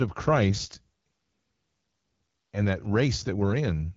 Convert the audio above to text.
of Christ and that race that we're in,